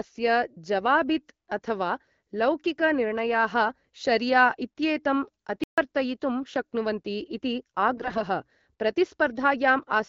तस्य ज़वाबित् अथवा लौकिकनिर्णयाः शरिया इत्येतम् अतिवर्तयितुं शक्नुवन्ति इति आग्रहः प्रतिस्पर्धायाम्